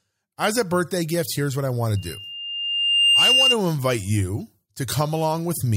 as a birthday gift, here's what I want to do. I want to invite you to come along with